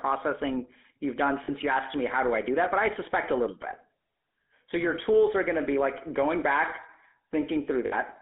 processing you've done since you asked me how do I do that, but I suspect a little bit. So your mm-hmm. tools are going to be like going back, thinking through that,